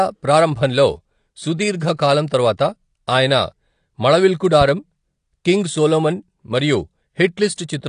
ప్రారంభంలో సుదీర్ఘ కాలం తర్వాత ఆయన, మళవిల్కూడారం, కింగ్ సోలోమన్ మరియు హిట్లిస్ట్